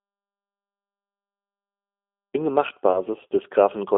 geringe Machtbasis des Grafen